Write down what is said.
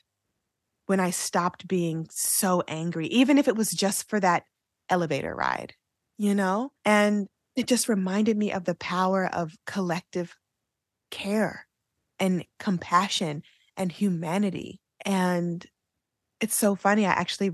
when I stopped being so angry, even if it was just for that elevator ride, you know? And it just reminded me of the power of collective care and compassion and humanity. And it's so funny. I actually